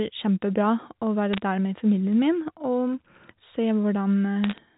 kjempebra å være der med familien min og se hvordan